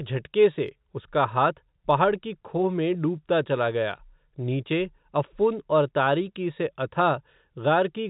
झटके से, उसका हाथ, पहाड क़ी खोह में डूबता चला गया, नीचे, अफ़्फ़ुन और तारीकी से अथाह ग़ार की